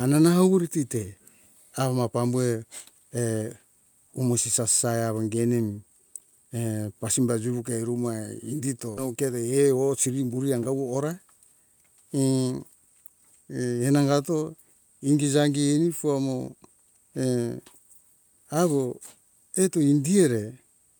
hananau uriti te awo ma pambuhe err umo sisasa awo ingene mi err pasimba juwuke rumai indito hananou keve err ho sirim buri anga uwora err err henangato ingi zangi anifo amo err awo eto indi ere